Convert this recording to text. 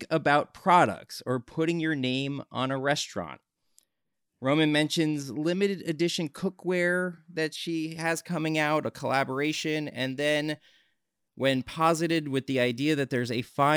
about products or putting your name on a restaurant? Roman mentions limited edition cookware that she has coming out, a collaboration, and then when posited with the idea that there's a fine